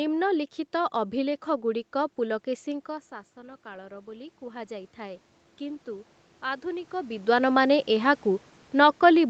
ନିମ୍ନଲିଖିତ ଅଭିଲେଖଗୁଡ଼ିକ ପୁଲକେଶୀଙ୍କ ଶାସନକାଳର ବୋଲି କୁହାଯାଇଥାଏ, କିନ୍ତୁ ଆଧୁନିକ ବିଦ୍ୱାନମାନେ ଏହାକୁ ନକଲି